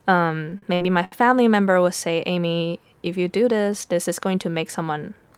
um, maybe my family member will say, Amy, if you do this, this is going to make someone